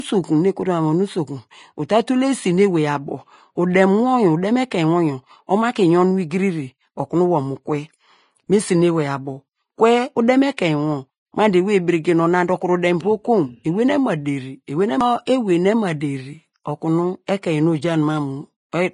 usokun nu ekutu mam mu usokun uta tul te esi nu ewey abo udem wor yor, udem ekein wor yor oman ku oyun wor igiriri okunu wor mu kwe mu esi nu ewey abo, kwe udem ekein wor ma dor ewey eberegen nor, ona dor kuru udem vo komi ewey nu ema deri okunu ekein nu eja mam nu